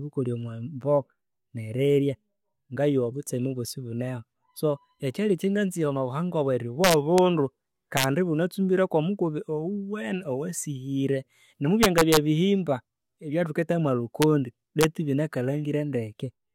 neribukolhya omwa mboka nerirya, ngayowa obutseme bosi ibuneho. So ekyalhya ekya nganzire omwa buhangwa bwayi bwo bundu kandi ibanatsumbirwe kwo mukubi owuwene owa- owasihire. Nomubyangabya bihimba ebyathukithamo'lukondi beitu ibinakalhangire ndeke,